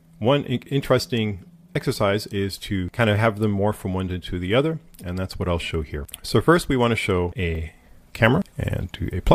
one interesting exercise is to kind of have them morph from one to the other, and that's what I'll show here. So first we want to show a camera and do a